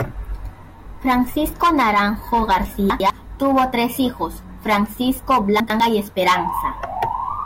Francisco Naranjo Garcia tuvo tres hijos: Francisco, Blanca y Esperanza.